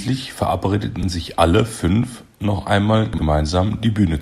Schließlich verabredeten sich alle fünf, noch einmal gemeinsam die Bühne